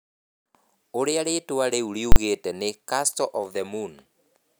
Ũrĩa rĩĩtwa rĩu riugĩte nĩ Castle of the Moon.